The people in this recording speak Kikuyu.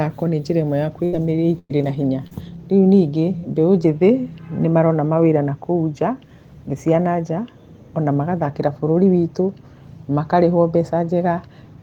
mĩthako nĩ njĩra ĩmwe ya kũiga mĩrĩ itu ĩrĩ na hinya. Rĩu ningĩ, mbeũ njĩthĩ nĩ marona mawĩra nakũu nja, thĩĩ cia nanja , ona magathakĩra bũrũri witũ, makarĩhũo mbeca njega